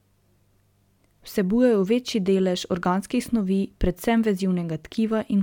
Vsebujejo večji delež organskih snovi, predvsem vezivnega tkiva in